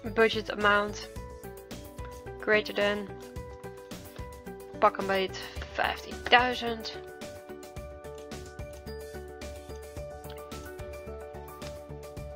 budget amount greater than pak een beet 15.000.